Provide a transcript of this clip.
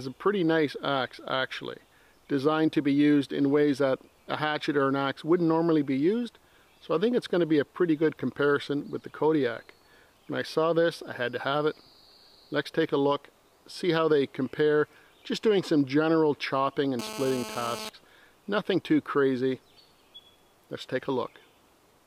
a pretty nice axe, actually, designed to be used in ways that a hatchet or an axe wouldn't normally be used. So I think it's going to be a pretty good comparison with the Kodiak. When I saw this, I had to have it. Let's take a look, see how they compare. Just doing some general chopping and splitting tasks. Nothing too crazy. Let's take a look.